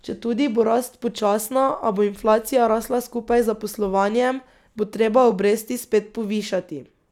Četudi bo rast počasna, a bo inflacija rasla skupaj z zaposlovanjem, bo treba obresti spet povišati.